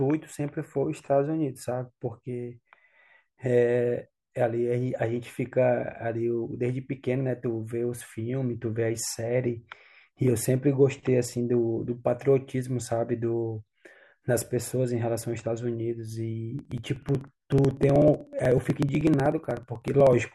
intuito sempre foi os Estados Unidos, sabe? Porque É, é ali a gen- a gente fica ali o- desde pequeno, né? Tu vê os filmes, tu vê as séries, e eu sempre gostei assim do, do patriotismo, sabe? Do, das pessoas em relação aos Estados Unidos e, e tipo, tu tem um, é, eu fico indignado, cara, porque lógico,